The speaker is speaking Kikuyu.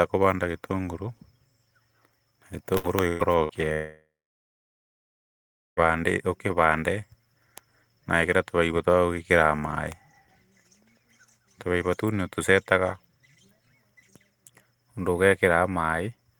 kũbanda gĩtũngũrũ, gĩtũngũrũ gĩkoragwo kĩega, ũkĩbande na wĩkĩre tũbaibu twa gwĩkĩraga maaĩ. Tũbaibu tũu nĩ ũtũcetaga ũndũ ũgekĩraga maaĩ